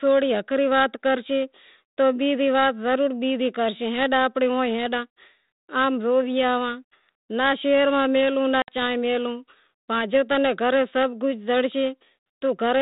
نوں ناں شہر نی میلہوں